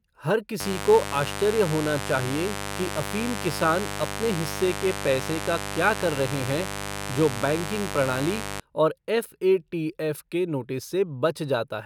हर किसी को आश्चर्य होना चाहिए कि अफ़ीम किसान अपने हिस्से के पैसे का क्या कर रहे हैं जो बैंकिंग प्रणाली और एफ़एटीएफ़ के नोटिस से बच जाता